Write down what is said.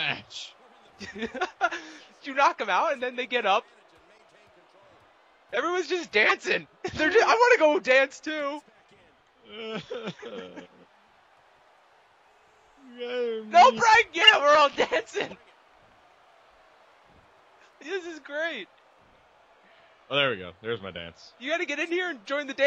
match? you knock them out and then they get up. Everyone's just dancing. They're just, I want to go dance too. no, Brian. Yeah, we're all dancing. This is great. Oh, there we go. There's my dance. You got to get in here and join the